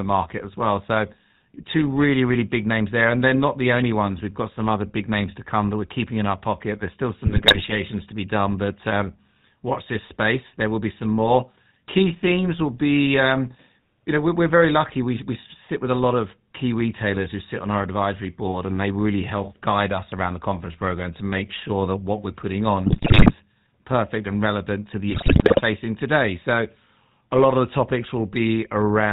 market as well. So two really, really big names there, and they're not the only ones. We've got some other big names to come that we're keeping in our pocket. There's still some negotiations to be done, but um, watch this space. There will be some more. Key themes will be, um, you know, we're, we're, very lucky. We, we sit with a lot of key retailers who sit on our advisory board, and they really help guide us around the conference program to make sure that what we're putting on is perfect and relevant to the issues that they're facing today. So, a lot of the topics will be around